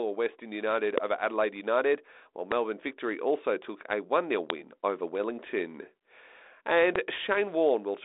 Western United over Adelaide United, while Melbourne Victory also took a 1 0 win over Wellington. And Shane Warne will